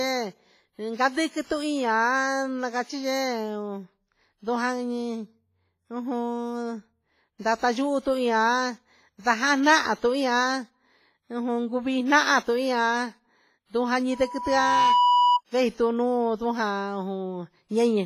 yee ndaquiti tu iya na cachi yee tata yuhu tuian ta janahan tuian un jun vinahan ndujaa quitian vitunian jaan juun nii